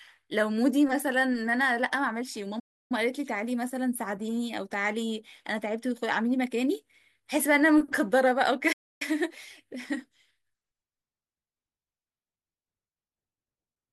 لو مودي مثلا ان انا لا ما اعملش وماما قالت لي تعالي مثلا ساعديني او تعالي انا تعبت وخ- اعملي مكاني بحس بقى ان انا متقدره بقى وكده